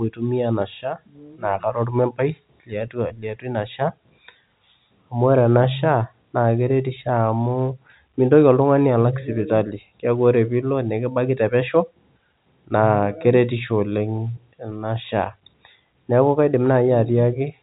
oitumiya ena shaai naa Kara ormembai ,amu ore ena SHA naa keretisho amu mintoki oltungani alak sipitali keeku ore pee eilo nikibaki pesho naa keretisho oleng ena SHA.neeku kaidim naaji atiaki